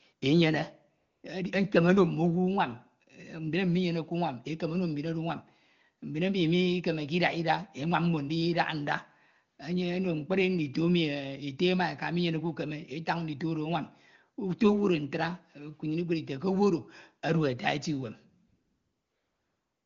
enyene ekeme ono owu unwam, mbin emi minyeneke umwam e’kene ono mbin oro unwam, mbin emi mi Ikemeke Idaha Ida enwan mmo ndidaha nda ono mkpri ndito emi ete ma eka emi minyeneke ukan e tañ ndito oro anwam, uto owu oro ntra nnyin Ikud ite ke owu oro odu ata eti uwem.